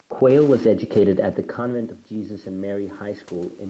Quayle was educated at the Convent of Jesus and Mary High School in